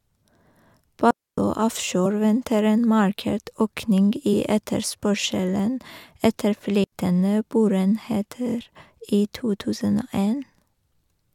Bassøe Offshore venter en markert økning etterspørselen etter flytende boreenheter i 2001.